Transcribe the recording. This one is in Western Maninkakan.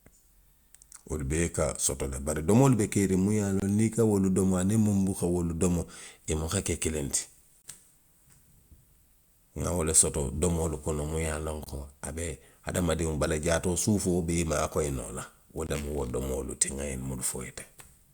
Wolu bee ka soto le. Bari domoolu be keeriŋ muŋ ye a loŋ ko niŋ i ka wolu domo. aniŋ muŋ buka wolu domo, i muka ke kiliŋ ti. Nŋa wo le soto domoolu kono muŋ ye a loŋ ko a be hadamadiŋo bala suufoo bee maakoyi noo la, wo lemu wo domoolu ti nŋa ňiŋ munnu fo i ye teŋ.